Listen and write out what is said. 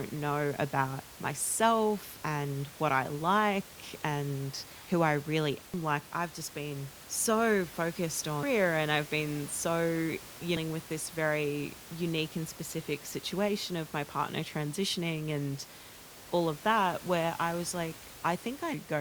know about myself and what I like and who I really Like I've just been so focused on career and I've been so you dealing with this very unique and specific situation of my partner transitioning and all of that, where I was like, I think I go